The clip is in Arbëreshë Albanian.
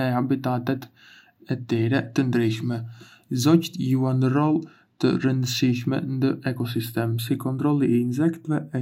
e habitatet e tyre të ndryshme. Zogjtë luajndë role të rëndësishme ndë ekosistem, si kontrolli i insekteve e